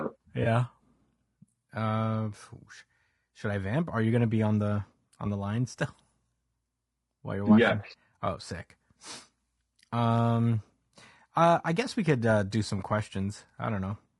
up. Yeah. Uh, should I vamp? Are you gonna be on the on the line still? While you're watching. Yes. Oh, sick. Um, uh, I guess we could uh, do some questions. I don't know.